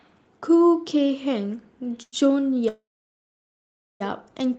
Khoo Kay Hian June Yap and